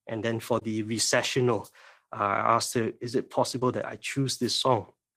and then for the recessional, uh, I asked her, Is it possible that I choose this song?